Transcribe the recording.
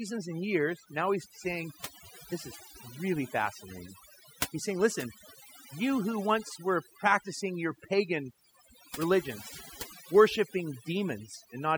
seasons and years. Now he's saying, This is really fascinating. He's saying, Listen, you who once were practicing your pagan religions, worshiping demons and not